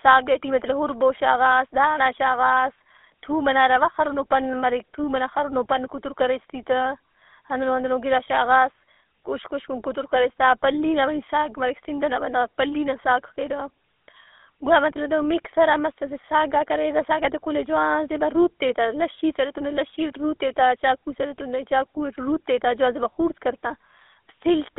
ساگ ئٹی مطلب ہُربو شاغاس، داھنڑا شاغاش، تھوم ئنا ہرا وا خرّنو پن مریک۔ تھوم ئنا خرنو پن کتر کریس ٹی تہ۔ ہندن ہندنو گِڑا شاغاس، اُشکُ اشکن کتر کریس تا۔ پھلّی نا وری ساگ مریک۔ سندھ ئنا بندغ پھلی نا ساگ کیرہ۔ گڑا مطلب دہن مکس ہرا مسس ساگاک اریر۔ دا ساگات ئے کل ئے جوان رُوتہِ تا لشِیس ارے ای تو نا لشی ٹی رُوتہِ تا۔ چاقوک ئس ارے ای تو نے چاقو ٹی روتہِ تا جوان زیبا خوڑت کر تا۔ سِل